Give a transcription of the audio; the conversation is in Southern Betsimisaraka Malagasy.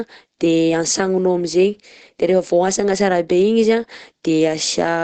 de antsagninao aminjegny de rehefa vaoantsagnana sara be igny izy a de a